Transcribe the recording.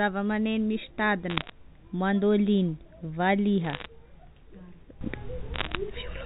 zava-maneno misy tadiny: mandoliny, valiha,